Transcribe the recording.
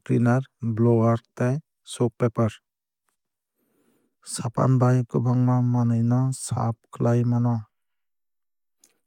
cleaner blower tei soap paper. Sapan bai kwbangma manwui no saaf khlai mano